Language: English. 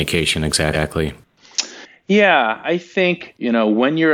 communication exactly? Yeah, I think, you know, when you're